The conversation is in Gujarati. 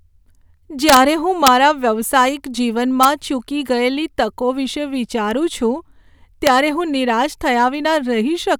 જ્યારે હું મારા વ્યાવસાયિક જીવનમાં ચૂકી ગયેલી તકો વિશે વિચારું છું ત્યારે હું નિરાશ થયા વિના રહી